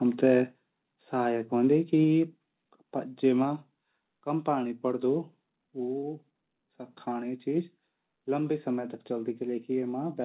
हमथै सहायक हूंदी ज्यूं मा कम पाणी पुडद उ खाणी चीज लंबू समय तक चलदी। ये मा